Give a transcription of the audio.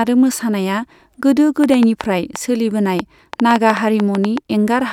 आरो मोसानाया गोदो गोदायनिफ्राय सोलिबोनाय नागा हारिमुनि एंगारहायै